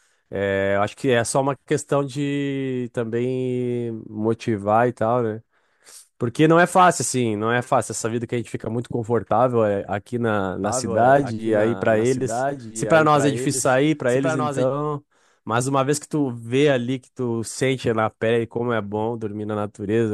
É, eu acho que é só uma questão de também motivar e tal, né? Porque não é fácil, assim, não é fácil. Essa vida que a gente fica muito confortável é, aqui na, na cidade, e aí pra eles, se pra nós é difícil sair, pra eles então. Mas uma vez que tu vê ali, que tu sente na pele como é bom dormir na natureza,